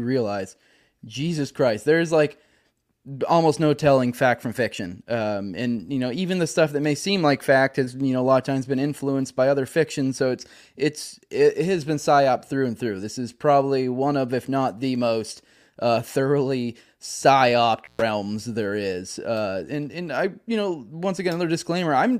realize, Jesus Christ, there's like almost no telling fact from fiction. Um, and you know, even the stuff that may seem like fact has you know a lot of times been influenced by other fiction. So it's it's it, has been psyop through and through. This is probably one of, if not the most uh, thoroughly psyop realms there is. Uh, and and I, you know, once again, another disclaimer: I'm